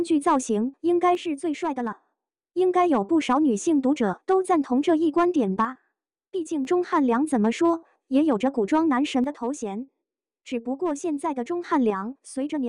剧造型应该是最帅的了。应该有不少女性读者都赞同这一观点吧？毕竟钟汉良怎么说也有着古装男神的头衔。只不过现在的钟汉良，随着年